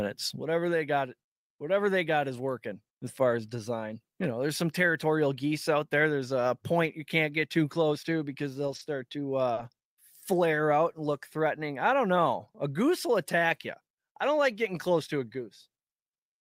minutes. Whatever they got, whatever they got is working as far as design. You know, there's some territorial geese out there. There's a point you can't get too close to because they'll start to uh, flare out and look threatening. I don't know. A goose will attack you. I don't like getting close to a goose.